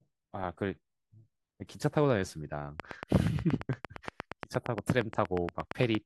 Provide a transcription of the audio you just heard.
아, 그 기차 타고 다녔습니다. 기차 타고 트램 타고 막 페리